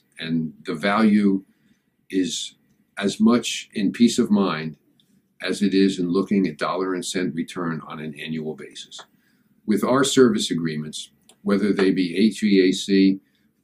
and the value is as much in peace of mind as it is in looking at dollar and cent return on an annual basis. With our service agreements, whether they be HVAC